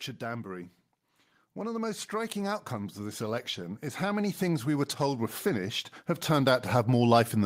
Richard Danbury. One of the most striking outcomes of this election is how many things we were told were finished have turned out to have more life in them than